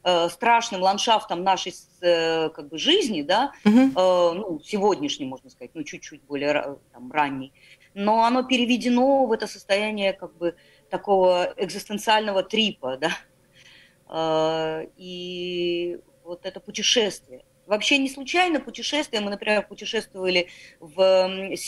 э, страшным ландшафтам нашей э, как бы, жизни, да? угу. э, ну, сегодняшней, можно сказать, ну, чуть-чуть более там, ранней. Но оно переведено в это состояние как бы такого экзистенциального трипа, да, э, и вот это путешествие. Вообще не случайно путешествие, мы, например, путешествовали в,